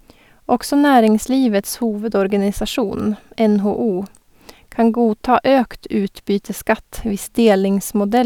Også Næringslivets Hovedorganisasjon (NHO) kan godta økt utbytteskatt hvis delingsmodellen